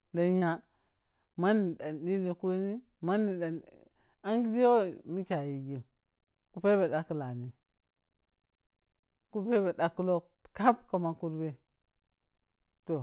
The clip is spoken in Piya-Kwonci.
lenyo mani dan dili khani mani dan anghege weh wo mik a yighin ku pebe dakhalani ku pebe dakhula u kap kama kurbe. toh